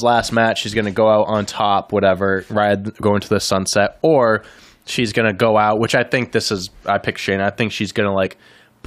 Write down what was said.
last match she's gonna go out on top whatever ride go into the sunset or she's gonna go out which i think this is i pick shayna i think she's gonna like